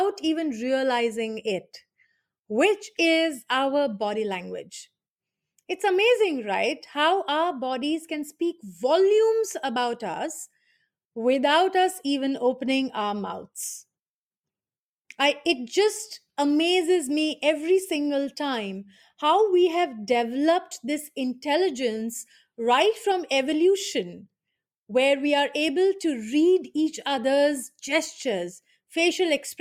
even realizing it, which is our body language. It's amazing, right? How our bodies can speak volumes about us without us even opening our mouths. I, it just amazes me every single time how we have developed this intelligence right from evolution where we are able to read each other's gestures, facial